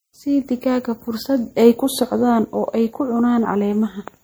Sii digaagga fursad ay ku socdaan oo ay cunaan caleemaha.